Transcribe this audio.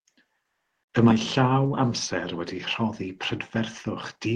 Y mae llaw amser wedi rhoddi prydferthwch